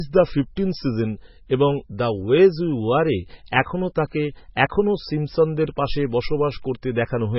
the fifteenth season" এবং "the wedge we ওয়ারে" তাঁকে এখনও সিম্পসনদের পাশে বসবাস করতে দেখানো